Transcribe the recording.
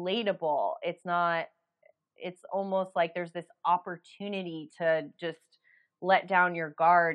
relatable. It's not, it's almost like there's this opportunity to just let down your guard